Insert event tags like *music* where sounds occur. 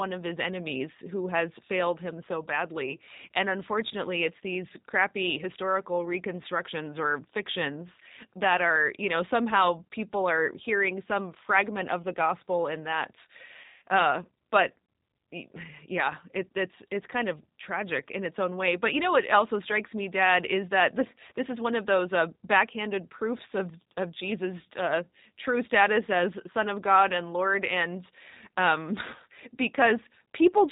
one of his enemies who has failed him so badly? And unfortunately, it's these crappy historical reconstructions or fictions that are, you know, somehow people are hearing some fragment of the gospel in that. Uh, but *sighs* yeah, it, it's it's kind of tragic in its own way. But you know what also strikes me, Dad, is that th- this is one of those uh, backhanded proofs of of Jesus' uh, true status as Son of God and Lord, and um, *laughs* because people